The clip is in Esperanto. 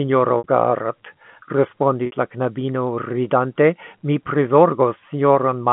sinjoro Garrat, respondis la knabino, ridante, mi prizorgos sinjoron